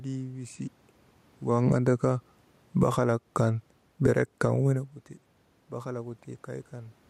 wisi, waŋ andaka, bakhalak wene gusi. Kan berek kan wene guti. Bakhalagu tii kay kan